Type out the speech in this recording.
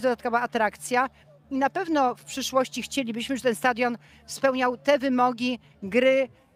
dodatkowa atrakcja. I na pewno w przyszłości chcielibyśmy, żeby ten stadion spełniał te wymogi gry